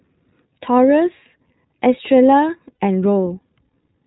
Taurus Estrella and Roll